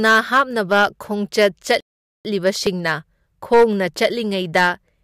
ꯍꯥꯞꯅꯕ ꯈꯣꯡꯆꯠ ꯆꯠꯂꯤꯕꯁꯤꯡꯅ ꯈꯣꯡꯅ ꯆꯠꯂꯤꯉꯩꯗ